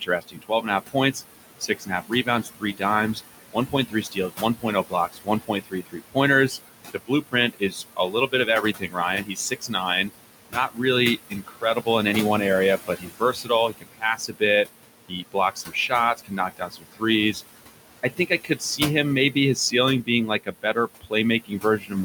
interesting 12.5 points, 6.5 rebounds, 3 dimes, 1.3 steals, 1.0 blocks, 1.3 three pointers. The blueprint is a little bit of everything, Ryan. He's 6'9, not really incredible in any one area, but he's versatile. He can pass a bit, he blocks some shots, can knock down some threes. I think I could see him maybe his ceiling being like a better playmaking version of Mikal